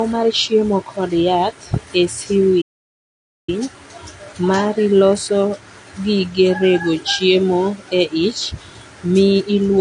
mar chiemo kod yath Acwiny mari loso gige rego chiemo e ich ma